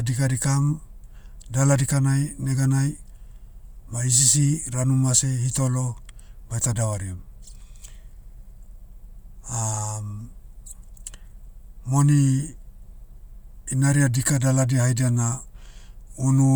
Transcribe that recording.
dikadikam, dala dikanai, neganai, ma hisisi ranu mase hitolo, baita davariam. moni, inaria dika daladia haidia na, unu